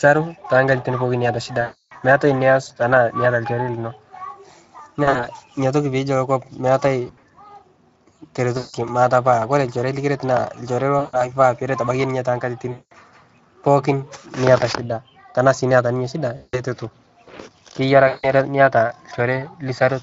lisaru neeku Miata shida amu meeta enias Miata olchore lino naa ena peji meetae taretoki matapala ore olchore likiret naa olchore laa kifaa nikiret too nkatitin pookin niata shida Tena sii keeta ninye shida niretu kenare niata olchore lisaru